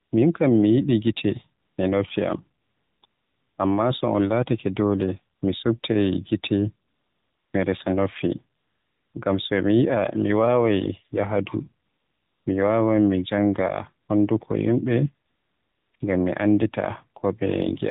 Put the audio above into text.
Min kam mi yiɗi gite e noffi am. Amma so un laatake dole mi suftay gite, mi resa noffi, ngam so mi yi'a mi wawai mi haydu, mi wawan mi jannga hunduko yimɓe, ngam mi anndita ko ɓe